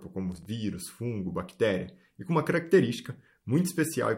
como vírus, fungo, bactéria, e com uma característica muito especial e